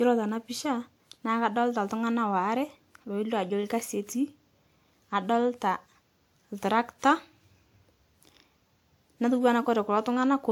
Yuolo tana pisha naa kadolita ltung'ana oare, loilio ajo lkasi etii, adolita ltrakta, netuwana kore kulo tung'ana